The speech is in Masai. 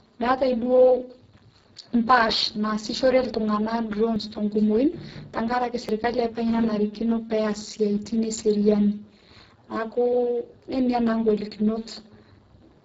meatai duo mpaash naasishore ltungana drowns tonkumoi tankarake sirkali apeny enarikino peasie siatin e seriani naaku nenenia naa ngolikinot